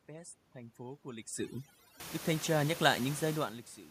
Budapest, thành phố của lịch sử. Đức Thánh Cha nhắc lại những giai đoạn lịch sử